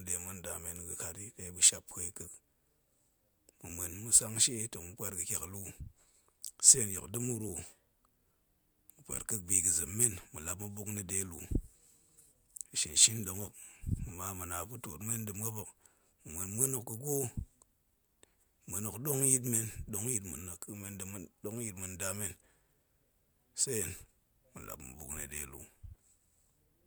ɗe ma̱ ndamen ga̱ kat i, ɗe muop ga̱ shiap pue i kak, ma̱ muen ma̱ sang she tong ma̱ puat ga̱ tiak luu jen yok da̱ ma̱ rwo, ma̱ puat kek bi ga̱ zem men na̱, ma̱ lap ma̱ buk ni de lu'u ma̱ na pa̱ tuot men nda̱ muop, ma̱ muen muen hok ga̱ gwo, muen hok ɗong yitmen dong nyit ma̱ naka̱ men nda̱ ma̱ nang, dong yit ma̱ ndamen, sen ma̱ lap ma̱ buk ni de luu,